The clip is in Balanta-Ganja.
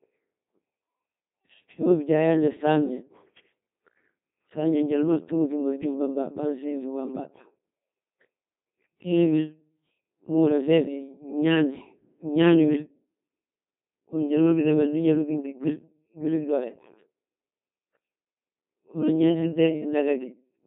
fi ma bijaa ma yaani fŧafñe, fŧafñe njali ma fuugin fi ma gimbamba, baa siim fi bamba. Fgiye wili fi ma húrin yaa fee fi nñaani, nñaani wil, húri njali ma ubiita be ndu ugí ngi gwil, gwili glore. Unan yaa yeteyi indagagi,